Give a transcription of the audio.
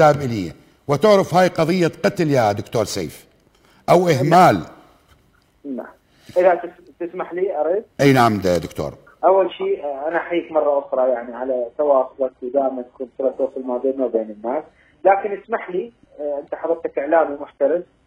الي وتعرف هاي قضية قتل يا دكتور سيف أو إهمال نعم إذا تسمح لي أريد أي نعم دكتور أول شيء أنا أحييك مرة أخرى يعني على تواصلك ودائما تكون صلة تواصل ما بيننا وبين الناس لكن اسمح لي آه، أنت حضرتك إعلامي محترف